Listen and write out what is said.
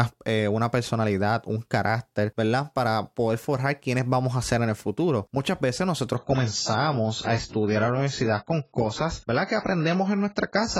eh, una personalidad, un carácter, ¿verdad? Para poder forjar quiénes vamos a ser en el futuro. Muchas veces nosotros comenzamos a estudiar a la universidad con cosas, ¿verdad? Que aprendemos en nuestra casa,